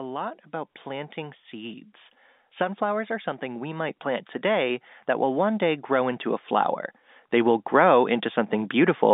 lot about planting seeds. Sunflowers are something we might plant today that will one day grow into a flower. They will grow into something beautiful